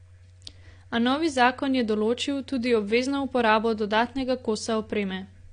A novi zakon je določil tudi obvezno uporabo dodatnega kosa opreme.